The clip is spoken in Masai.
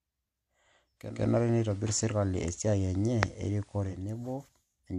Kenare neitobirr sirkali esiai enye erikore tenebo o